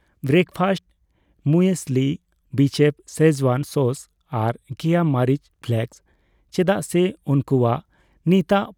breakfast muesli, Bechef Schezwan sauce ᱟᱨ ᱠᱮᱭᱟ ᱢᱟᱹᱨᱤᱪ flakes ᱪᱮᱫᱟᱜ ᱥᱮ ᱩᱝᱠᱩᱣᱟᱜ ᱱᱤᱛᱟᱜ